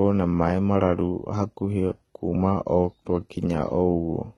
na maaĩ mararu hakuhĩ kuma o twakinya ũguo.